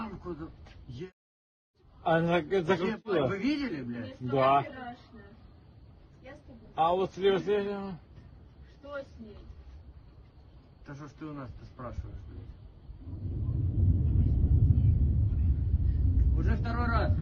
куда... Е... Она закрутила. Вы видели, блядь? Да. А вот слева, слева... Что с ней? Да что ж ты у нас-то спрашиваешь, блядь?